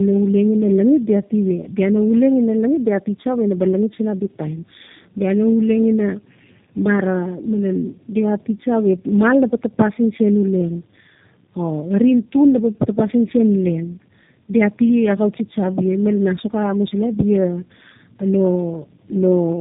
no uleng ina laxit di ati we bia no uleng ina laxit di at iwe bia no uleng ina laxit no ba laxit tsa sin abia taim bia no uleng ina mara malen di xaa ati tsa malen mal naba tapas sin sen uleng o xarin tun na ba tapas sin sen leng di at axau tsi tsa abia malen asux amusili abia no